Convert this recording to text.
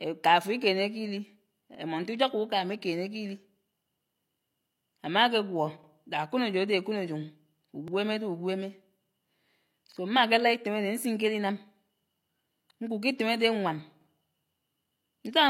èkàfò íkenèkè ílí, émò ñt'ujáká uká m íkenèkè ílí. Ámákègwó d'ákònòjò adè ákònòjò, ugwémé ád'ugwèmè. so mmá ké lád ítém adé ñsin k'élinám ñkud k'ítém adé añwàm. Ñtágá